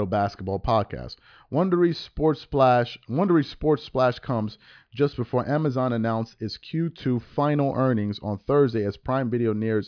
Basketball Podcast. Wondery Sports Splash, Wondery Sports Splash comes just before Amazon announced its Q2 final earnings on Thursday as Prime Video nears